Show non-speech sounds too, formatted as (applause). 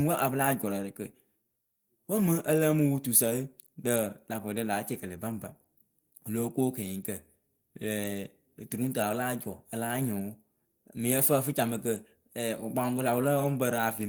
nuŋ we a pɨ láa jɔ rɨ ǝrɨkǝ. Wǝ́ mɨŋ ǝ lǝǝmɨ wɨ tusawe lǝ̈ lä vɔɖǝ láa cɛkɛlɛ baŋba o lóo ko kɨnyɩŋkǝ. (hesitation) turuŋtu a wɨ láa jɔ a láa nyɩŋ wɨ. Mɨŋ yǝ fɨ ǝfɨcamɨkǝ (hesitation) wɨkpaŋkpǝ sa wɨ lǝ pǝ wɨŋ pǝ rɨ